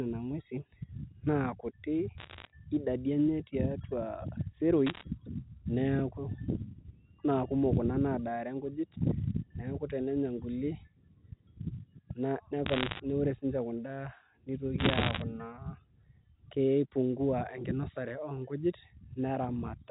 nena nguesi naa kuti idadi enye tiatua iseroii naa kumok kuna nadaare nkujit neeeku tenenya nkulie naa ore siinche kunda nitoki aaku kipungua enkinosare oonkujit neramata